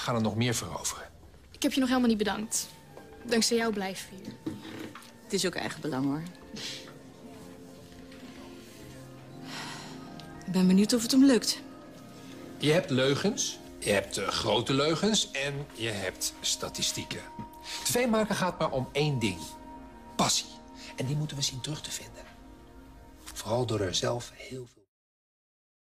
gaan er nog meer veroveren. Ik heb je nog helemaal niet bedankt. Dankzij jou blijf ik hier. Het is ook eigen belang hoor. Ik ben benieuwd of het hem lukt. Je hebt leugens, je hebt eh, grote leugens en je hebt statistieken. TV maken gaat maar om één ding. Passie. En die moeten we zien terug te vinden. Vooral door er zelf heel veel passie in te stoppen.